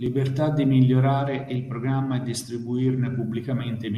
Libertà di migliorare il programma e distribuirne pubblicamente i